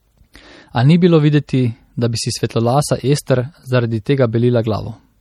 A ni bilo videti, da bi si svetlolasa Ester zaradi tega belila glavo.